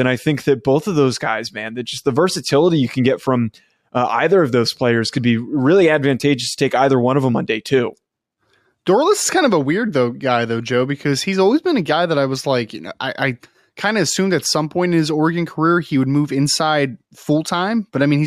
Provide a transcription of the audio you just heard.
And I think that both of those guys, man, that just the versatility you can get from uh, either of those players could be really advantageous to take either one of them on day two. Dorlus is kind of a weird though guy though Joe because he's always been a guy that I was like you know I, I kind of assumed at some point in his Oregon career he would move inside full time, but I mean he's